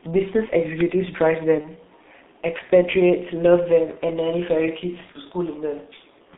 business executives drive them expatriates love them and nannies ferry kids to school in them